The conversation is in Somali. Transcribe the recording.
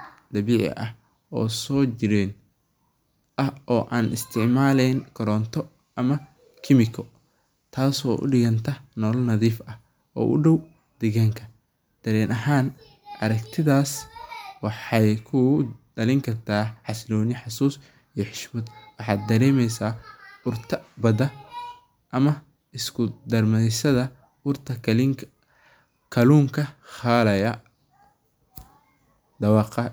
dabecika ah, oo sojeeran aah oo an isticmalyenin koronto amah chemical taaso udegantah nolo natheef aah oo u Dow deganka ee ahaan aragtithasi waxay kudalinkartah xasuloni xasus iyo xushmat waxdareemeysah urta baada amah iskudarmeysatha horta kalunka xaraya dawaqa